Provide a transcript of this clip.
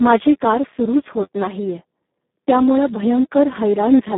माझी कार सुरूच होत नाहीये त्यामुळं भयंकर हैराण